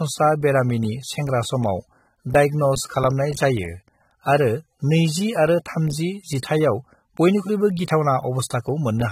सरासनस्रा बेरामिनि सेंग्रा समाव डायग्नज खालामनाय जायो आरो नैजि आरो थामजि जिथाइआव बयनिख्रुइबो गिथावना अबस्थाखौ मोननो